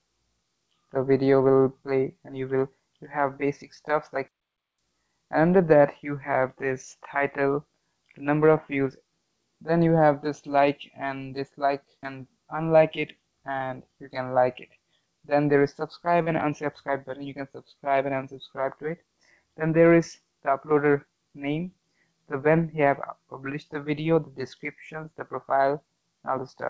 the video will play and you will you have basic stuffs like and under that you have this title the number of views then you have this like and dislike and unlike it and you can like it then there is subscribe and unsubscribe button you can subscribe and unsubscribe to it then there is the uploader name the when you have published the video the descriptions the profile all the stuff